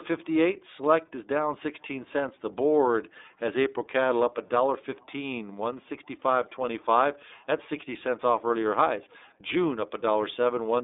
$1.58, Select is down 16 cents. The board has April cattle up $1.15, fifteen, one sixty-five twenty-five, That's 60 cents off earlier highs. June up $1.07,